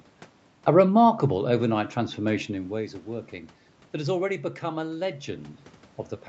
a remarkable overnight transformation in ways of working that has already become a legend of the